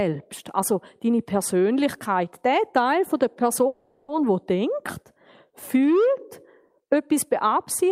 selbst. Also deine Persönlichkeit. Der Teil von der Person, wo denkt, fühlt, etwas beabsichtigt,